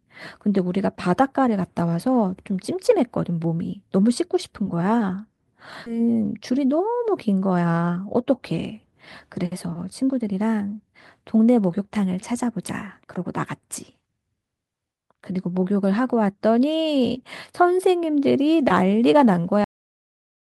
근데 우리가 바닷가를 갔다 와서 좀 찜찜했거든, 몸이. 너무 씻고 싶은 거야. 샤워장에는 줄이 너무 긴 거야. 어떡해. 그래서 친구들이랑 동네 목욕탕을 찾아보자. 그러고 나갔지. 그리고 목욕을 하고 왔더니 선생님들이 난리가 난 거야.